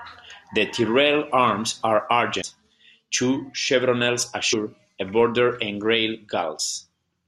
The Tyrrell arms are Argent, two chevronels azure, a border engrailed gules.